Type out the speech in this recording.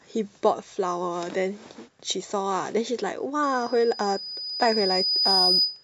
he bought flower then she saw lah then she is like !wah! 回来：hui lai uh 带回来 uh